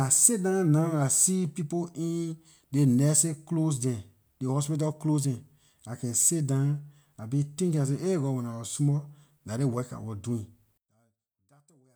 I sit down now and I see people in ley nurses clothes dem ley hospital clothes dem I can sit down I be thinking I say aay god when I wor small dah ley work I wor doing. Dah doctor work